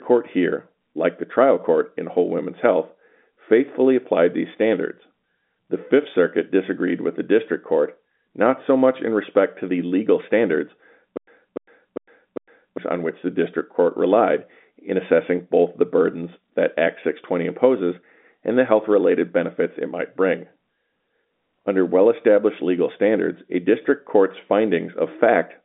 court here, like the trial court in Whole Women's Health, faithfully applied these standards. The Fifth Circuit disagreed with the district court, not so much in respect to the legal standards, but on which the district court relied in assessing both the burdens that Act 620 imposes and the health related benefits it might bring. Under well established legal standards, a district court's findings of fact